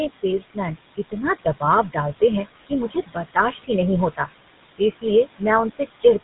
के सेल्समैन इतना दबाव डालते हैं कि मुझे बर्दाश्त ही नहीं होता, इसलिए मैं उनसे चिढ़ता